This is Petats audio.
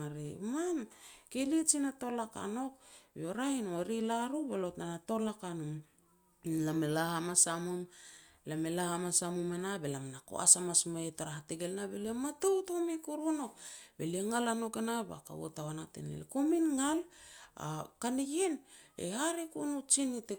a ri." "Man!, ke lia jin na tolak a nouk", "Raeh i no, ri la ru belo tena tolak a nom." Be lam e la hamas a mum, lam e la hamas a mum e nah, be lam na koas hamas mui tara hategel e nah, be lia matout home koru nouk be lia ngal a nouk e hah, ba kaua tagoan hat e ne lia, "Komin ngal, a ka ni ien, e hare ku nu tsinih te